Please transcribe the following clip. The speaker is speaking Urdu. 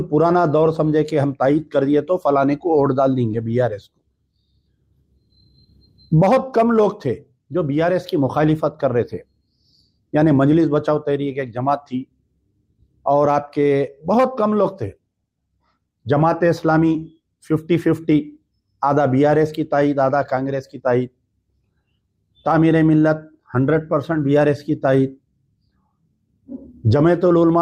پرانا دور سمجھے کہ ہم تائید کر دیے تو فلانے کو اوڑ ڈال دیں گے بی آر ایس کو بہت کم لوگ تھے جو بی آر ایس کی مخالفت کر رہے تھے یعنی مجلس بچاؤ تحریک ایک جماعت تھی اور آپ کے بہت کم لوگ تھے جماعت اسلامی ففٹی ففٹی آدھا بی آر ایس کی تائید آدھا کانگریس کی تائید تعمیر ملت hundred percent B R S کی تائید جمعیت العلماء